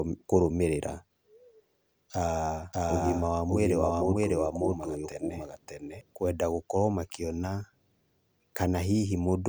kũrũmĩrĩra a ugima wa mwirĩ wa mũndũ ũyũ kũma gatene. Kwenda gũkorwo makĩona kana hihi mũndũ